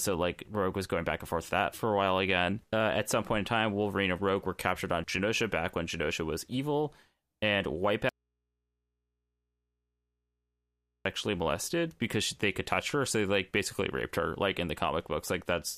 so like rogue was going back and forth that for a while again uh, at some point in time wolverine and rogue were captured on genosha back when genosha was evil and wipeout sexually molested because they could touch her so they like basically raped her like in the comic books like that's